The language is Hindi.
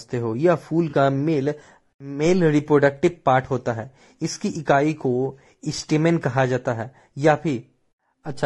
हो यह फूल का मेल मेल रिप्रोडक्टिव पार्ट होता है इसकी इकाई को स्टेमेन कहा जाता है या फिर अच्छा